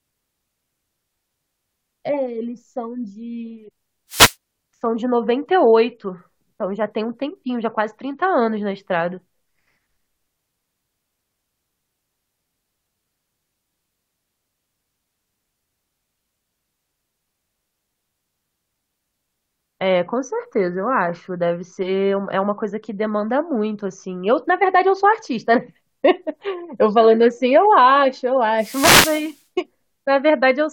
É, eles são de, são de noventa e oito Então já tem um tempinho, já quase 30 anos na estrada. É, com certeza, eu acho. Deve ser, um- é uma coisa que demanda muito, assim. Eu, na verdade, eu sou artista, né? Eu falando assim, eu acho, eu acho, mas aí, na verdade, eu